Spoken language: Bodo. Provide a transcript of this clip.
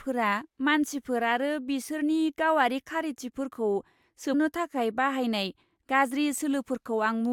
मानसिफोर आरो बिसोरनि गावारि खारिथिफोरखौ सोबख'नो थाखाय बाहायनाय गाज्रि सोलोफोरखौ आं